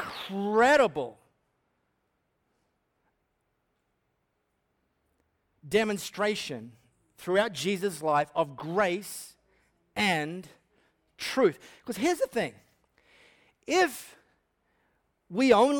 incredible demonstration throughout Jesus' life of grace and truth. Because here's the thing if we only